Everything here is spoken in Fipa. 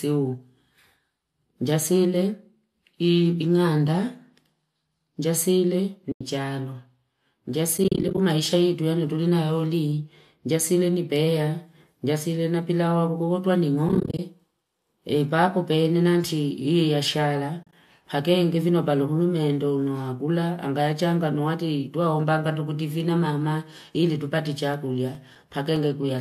u. Jasile, inganda, jassile, nijalo. Jassile, buma isha hii twa anutundina oli. Jasile, nihpe ya. Jassile, na pila wa mugufuwotuwa ni mnombe. Eh papel pene nati ishara. Pake aingivino paluhulume endo ndono wakula. Anga ajanga ngu wati tuwa ombakatu kutifina managa ili tupati chakulia pake nguya